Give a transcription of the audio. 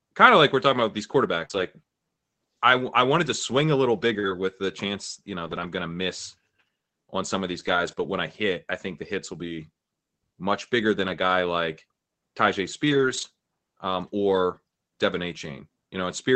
kind of like we're talking about these quarterbacks. Like I, I wanted to swing a little bigger with the chance, you know, that I'm going to miss on some of these guys. But when I hit, I think the hits will be much bigger than a guy like Tyjae Spears um, or De'Von Achane. You know, and Spears